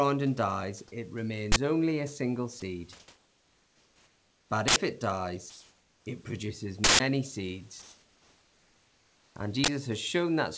ground and dies, it remains only a single seed. But if it dies, it produces many seeds. And Jesus has shown that's